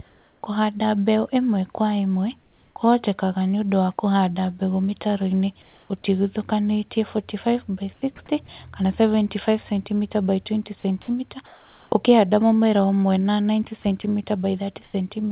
Kũhanda mbeũ ĩmwe kwa ĩmwe kũhotekaga nĩũndũ wa kũhanda mbegũ mĩtaroinĩ ũtigithukanĩtie 45×60 kana 75cm ×20 cm ũkĩhanda mũmera ũmwe na 90cm×30cm